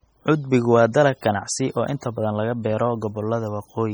Cudbigu waa dalag ganacsi oo inta badan laga beero gobollada waqooyi.